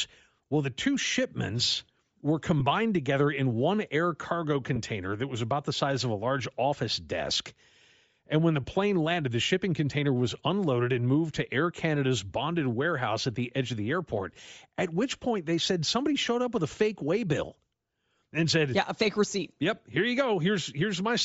Well, the two shipments were combined together in one air cargo container that was about the size of a large office desk. And when the plane landed, the shipping container was unloaded and moved to Air Canada's bonded warehouse at the edge of the airport. At which point, they said somebody showed up with a fake waybill and said, "Yeah, a fake receipt." Yep, here you go. Here's here's my